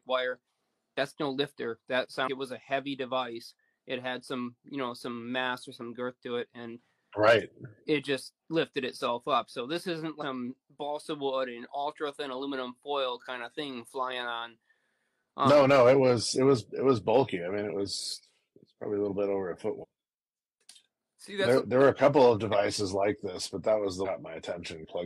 wire, that's no lifter. That sounds it was a heavy device. It had some, you know, some mass or some girth to it, and right, it just lifted itself up. So this isn't some balsa wood and ultra thin aluminum foil kind of thing flying on. Um, no, no, it was it was it was bulky. I mean, it was probably a little bit over a foot See, there, a- there were a couple of devices like this, but that was the caught my attention plugged